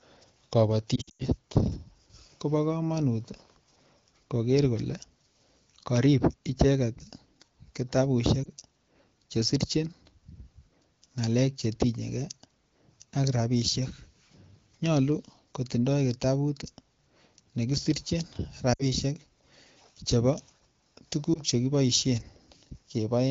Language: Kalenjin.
kabatisiet kobo komonut koger kole karib icheget kitabusiek Che sirchin ngalek Che tinye ajk rabisiek nyolu kotindoi kitabut ne kisirchin rabisiek chebo tuguk Che kiboisien